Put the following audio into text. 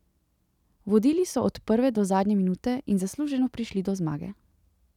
Vodili so od prve do zadnje minute in zasluženo prišli do zmage.